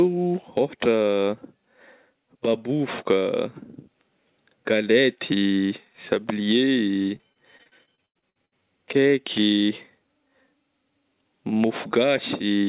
ôhatra babofoka ah, galety, sablier, cake ih, mofo gasy,